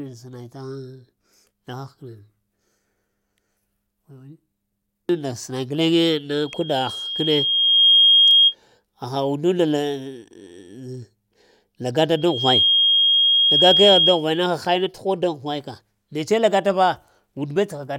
nda sənay təghŋ laha həkəna na. Inan nda sənay guleŋe na kunda həknee haha undun-nda lagata daŋ ghuvay, laga keghəɗ day ghuvaina ha inna təhoɗ ay ghuvay ka netse lagata fa und-be tsəghaga